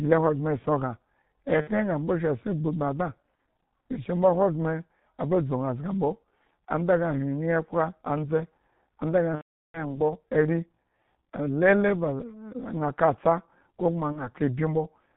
iyli ahogbren aba dzu ñaa zga mbo, onda gña iñin-emgboari alele ba ñaa ka atsa kokuma. ka ibyi mbo,